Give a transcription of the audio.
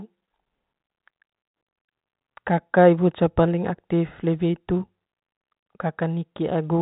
kaka ce paling aktif le wie hitu kaka niki agu